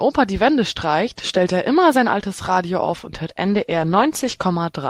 Opa die Wände streicht, stellt er immer sein altes Radio auf und hört NDR neunzig Komma drei.